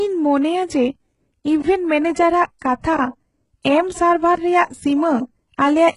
ᱤᱧᱤᱧ ᱢᱚᱱᱮᱭᱟ ᱡᱮ ᱤᱵᱷᱮᱱᱴ ᱢᱮᱱᱮᱡᱟᱨ ᱦᱟᱜ ᱠᱟᱛᱷᱟ ᱮᱢ ᱥᱟᱨᱵᱷᱟᱨ ᱨᱮᱭᱟᱜ ᱥᱤᱢᱟᱹ ᱟᱞᱮᱭᱟᱜ